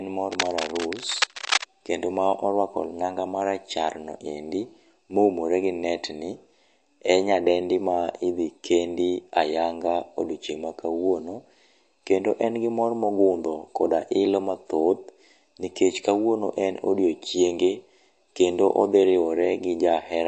mor mar arus, kendo ma orwako nanga ma rachar no endi, ma oumore gi net ni en nyadendi ma idhi kendi ayanga e odiechieng ma kawuono ,kendo en gi mor ma ogundho koda ilo mathoth nikech kawuono en odiechienge kendo odhi riwore gi jahera